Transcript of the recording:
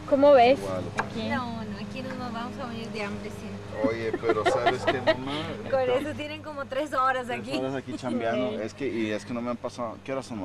¿Cómo ves? aquí. No, no, aquí no nos vamos a morir de hambre siempre. Oye, pero ¿sabes qué, mamá? Con eso tienen como tres horas aquí. Tres horas aquí chambeando. Es que, y es que no me han pasado... ¿Qué hora son,